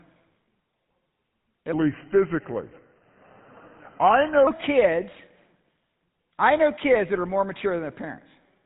at least physically. I know kids, I know kids that are more mature than their parents.